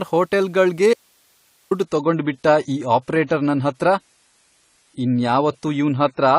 ಹೋಟೆಲ್ಗಳ್ಗೇ ದುಡ್ಡ್ ತಗೊಂಡ್ಬಿಟ್ಟ ಈ ಆಪ್ರೇಟರ್ ನನ್ಹತ್ರ! ಇನ್ಯಾವತ್ತೂ ಇವ್ನ್ ಹತ್ರ